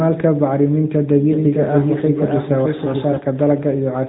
bacriminta dabiiciga ah waxay kordhisaa wax soo saarka dalagga iyo